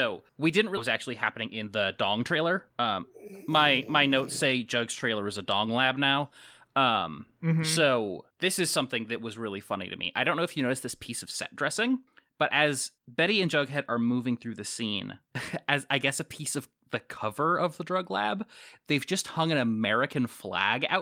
so we didn't really was actually happening in the Dong trailer. Um, my my notes say Jug's trailer is a Dong lab now. Um, mm-hmm. So this is something that was really funny to me. I don't know if you noticed this piece of set dressing, but as Betty and Jughead are moving through the scene, as I guess a piece of the cover of the drug lab, they've just hung an American flag